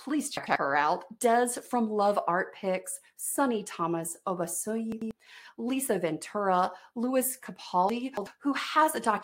please check her out. Des from Love Art Picks, Sunny Thomas Obasoyi, Lisa Ventura, Lewis Capaldi, who has a